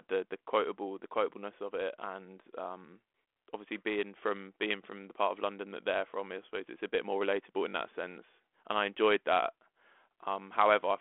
the the quotable the quotableness of it, and um, obviously being from being from the part of London that they're from, I suppose it's a bit more relatable in that sense. And I enjoyed that. Um, however, I